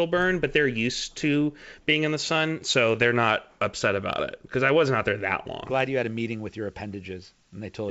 burn, but they're used to being in the sun, so they're not upset about it. Because I wasn't out there that long. Glad you had a meeting with your appendages and they told